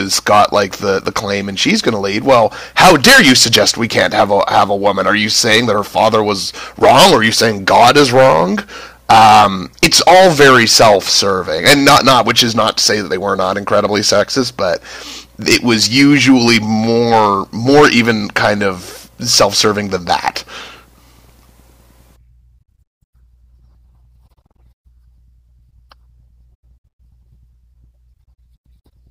has got like the, the claim and she's going to lead, well, how dare you suggest we can't have a have a woman? Are you saying that her father was wrong? Or Are you saying God is wrong? Um, it's all very self-serving, and not not which is not to say that they were not incredibly sexist, but it was usually more more even kind of self-serving than that.